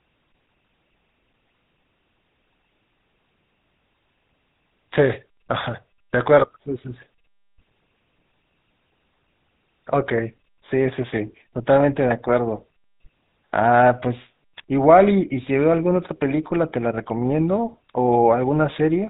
Sí, ajá, de acuerdo. Sí, sí, sí. Ok, sí, sí, sí, totalmente de acuerdo. Ah, pues igual y, y si veo alguna otra película te la recomiendo o alguna serie.